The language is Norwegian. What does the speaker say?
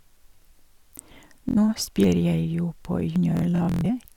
- Nå spiller jeg jo på juniorlaget